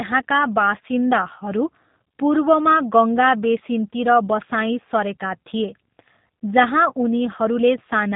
त्यहाँका बासिन्दाहरू पूर्वमा गङ्गा बेसिनतिर बसाइँ सरेका थिए, जहाँ उनीहरूले साना